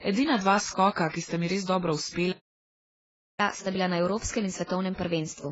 Edina dva skoka, ki sta mi res dobro uspela, sta bila na evropskem in svetovnem prvenstvu.